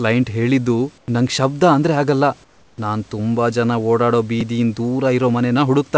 client ಹೇಳಿದ್ದು, ನಂಗ್ ಶಬ್ಧ ಅಂದ್ರೆ ಆಗಲ್ಲ, ನಾನ್ ತುಂಬಾ ಜನ ಓಡಾಡೋ ಬೀದಿಯಿಂದ್ ದೂರ ಇರೋ ಮನೆನ ಹುಡುಕ್ತಾ